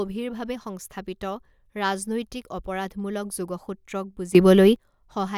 গভীৰভাৱে সংস্থাপিত ৰাজনৈতিক-অপৰাধমূলক যোগসূত্ৰক বুজিবলৈ সহায়